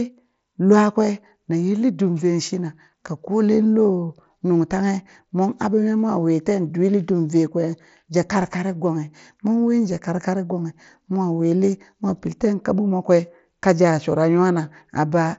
luakwe tin yilli dumve shina ka kole lo nung tanghe mon aɓa nwe mo win ten ɗwili dumve kwen je karkare gonghi mon wi je karkare gonghi mo wili mo pili ten kaɓutmo kwe kaja shura nwana aba